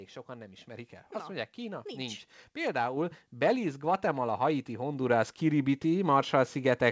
sokan nem ismerik el. Azt Na, mondják, Kína nincs. nincs. Például Belize, Guatemala, Haiti, Honduras, Kiribiti, Marshall-szigetek,